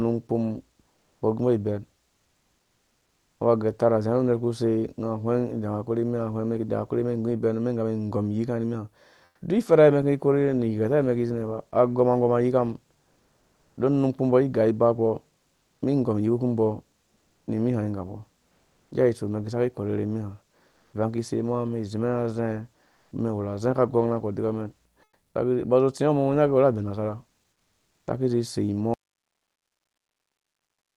ukpum agũmbɔ ibɛn aba atar azĩã nu uner ukusei unga ahwen inda unga akai ikorhe rimihã nga ahwen amɛk aki unda akurhe rimiha hã umɛn ĩdaki ĩgɔm iyiki nga nimihã. Dukifarhe yere umɛn iki korhe nu igheta umɛn iki izi nɛ̃ ufaa agomanggɔm ayikamum don unum ukpambɔ ai gai ubakpɔ umi inggɔm iyiku umbɔ nimiha igambo nggea itsu umɛn iki isaki ikurhe rimihã ivang ikisei umaa umɛn izĩmɛn azɛ̃ɛ̃ aka gɔng na kɔ udika mɛn uba uzi utsi ɔ umɔ ungo unya uge ungo uwuw ra abĩ anasara ĩba iki izĩ isei umɔ̃